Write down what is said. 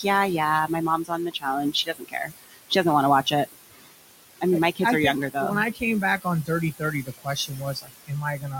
yeah, yeah. My mom's on the challenge. She doesn't care. She doesn't want to watch it. I mean, my kids I are younger though. When I came back on Dirty Thirty, the question was like, am I gonna,